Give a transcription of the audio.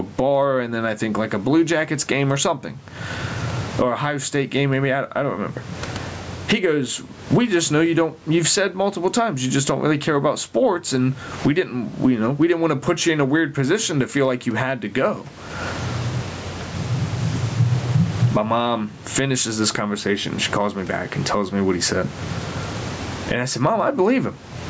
a bar and then I think like a Blue Jackets game or something or Ohio State game, maybe. I, I don't remember. He goes, We just know you don't, you've said multiple times, you just don't really care about sports. And we didn't, you know, we didn't want to put you in a weird position to feel like you had to go. My mom finishes this conversation. She calls me back and tells me what he said. And I said, Mom, I believe him.